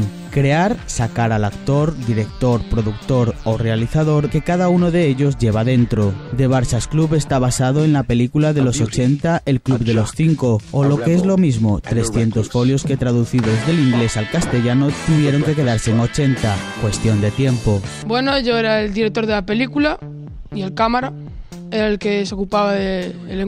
crear, sacar al actor, director, productor o realizador que cada uno de ellos lleva dentro. The Barça's Club está basado en la película de los 80 El Club de los Cinco o lo que es lo mismo, 300 folios que traducidos del inglés al castellano tuvieron que quedarse en 80, cuestión de tiempo. Bueno, yo era el director de la película y el cámara era el que se ocupaba del